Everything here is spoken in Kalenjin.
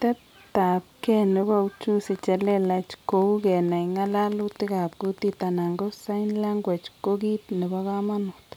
ab gee nebo ujuzi chelelach kou kenai ngalalutik ab kutit anan ko sign language ko kiit nebo kamanut